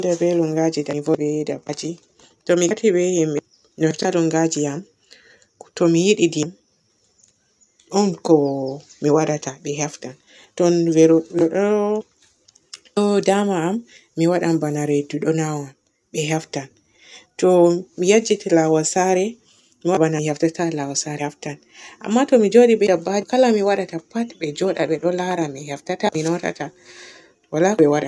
be longaji di mi volda be dabbaji. To mi eti be himɓe mi nafta lungaji am to mi yiɗi dim ɗon ko mi waadata be hefta. To velu ɗo dun daama am mi waadan bana reedu du nawa am be heftan. To mi yejjiti laawol saare mi waada bana heftata laawol saare haftan, amma to to mi njoodi be dabbaji kala no mi waadata pat be njooda be ɗo laara mi be heftata bi notata waala be waadata.